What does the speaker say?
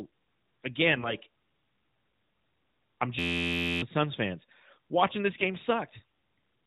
again, like I'm just the Suns fans. Watching this game sucked.